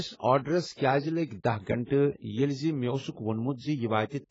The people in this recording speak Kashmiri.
آڈرَس کیٛازِ لٔگۍ دٔہ گنٛٹہٕ ییٚلہِ زِ مےٚ اوسُکھ وونمُت زِ یہِ واتہِ